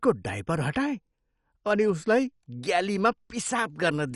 diaper हटाए अनि उसलाई ग्यालीमा पिसाब गर्न